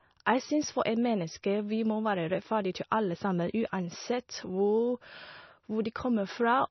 Jeg syns for en menneske vi må være rettferdig til alle sammen uansett hvor hvor de kommer fra.